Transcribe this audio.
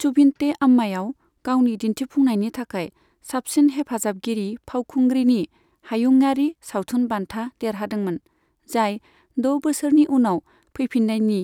अचुभिन्ते अम्मायाव गावनि दिन्थिफुंनायनि थाखाय साबसिन हेफाजाबगिरि फावखुंग्रिनि हायुंयारि सावथुन बान्था देरहादोंमोन, जाय द' बोसोरनि उनाव फैफिन्नायनि